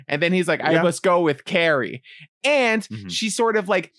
And then he's like, I yeah. must go with Carrie. And mm-hmm. sort of like